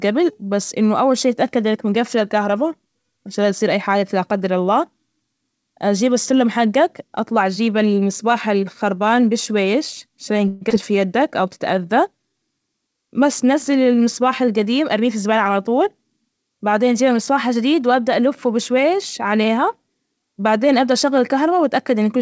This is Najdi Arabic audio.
جبل، بس إنه أول شي تأكد إنك مجفل الكهرباء عشان لا تصير أي حادث لا قدر الله، جيب السلم حجك، أطلع جيب المصباح الخربان بشويش مشان لا ينكسر في يدك أو تتأذى. بس نزل المصباح الجديم أرميه في الزبالة على طول. بعدين جيب المصباح الجديد، وأبدأ ألفه بشويش عليها. بعدين أبدأ أشغل الكهربا وأتأكد إن كل